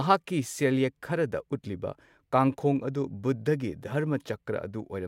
ꯃꯍꯥꯛꯀꯤ ꯁꯦꯜꯌꯦꯛ ꯈꯔꯗ ꯎꯠꯂꯤꯕ ꯀꯥꯡꯈꯣꯡ ꯑꯗꯨ ꯕꯨꯗ꯭ꯙꯒꯤ ꯙꯔꯃꯆꯛꯀ꯭ꯔꯥ ꯑꯗꯨ ꯑꯣꯏꯔꯝꯕ